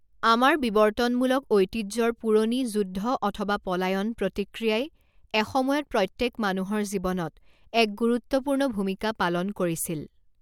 আমাৰ বিৱৰ্তনমূলক ঐতিহ্যৰ পুৰণি 'যুদ্ধ অথবা পলায়ন' প্ৰতিক্ৰিয়াই এসময়ত প্ৰত্যেক মানুহৰ জীৱনত এক গুৰুত্বপূৰ্ণ ভূমিকা পালন কৰিছিল।